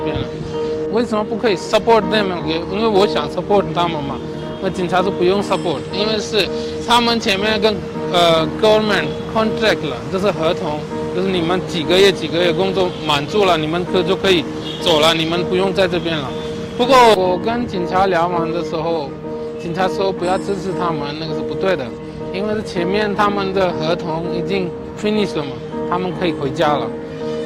边。为什么不可以 support 他们？因为我想 support 他们嘛。那警察说不用 support，因为是他们前面跟呃 government contract 了，就是合同，就是你们几个月几个月工作满足了，你们可就可以走了，你们不用在这边了。不过我跟警察聊完的时候，警察说不要支持他们，那个是不对的，因为是前面他们的合同已经 f i n i s h 了嘛，他们可以回家了。